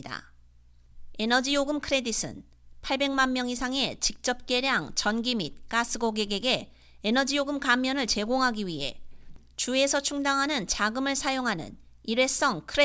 에너지 요금 크레딧은 800만 명 이상의 직접 계량 전기 및 가스 고객에게 에너지 요금 감면을 제공하기 위해 주에서 충당하는 자금을 사용하는 일회성